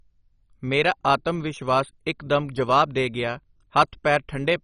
ਮੇਰਾ ਆਤਮ-ਵਿਸ਼ਵਾਸ ਇਕ ਦਮ ਜਵਾਬ ਦੇ ਗਿਆ, ਹੱਥ ਪੈਰ ਠੰਢੇ